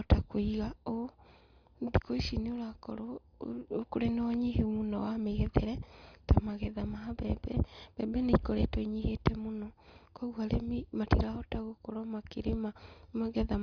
kũiga ũũ. Thikũ ici nĩ ũrakorwo kũri na unyihu mũno wa mĩgethere, to magetha ma mbembe. Mbembe nĩ ikoretwo inyihĩte mũno. Kũguo arĩmi matirahota gũkorwo makĩrĩma magetha